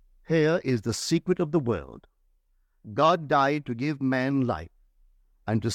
Here is the secret of the world God died to give man life and to